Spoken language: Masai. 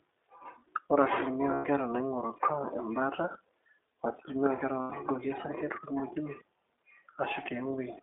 ore asilimia oonkera naaing'orutua embaata o asilimia oonkera naatuuduoki osarge torkimojino aashu tiaiwueji.